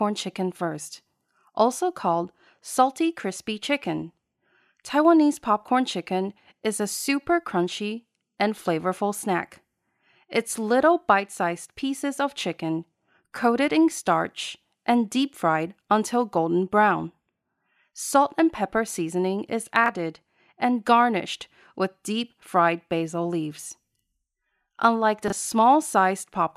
chicken first, also called salty crispy chicken. Taiwanese popcorn chicken is a super crunchy and flavorful snack. It's little bite sized pieces of chicken coated in starch and deep fried until golden brown. Salt and pepper seasoning is added and garnished with deep fried basil leaves. Unlike the small sized popcorn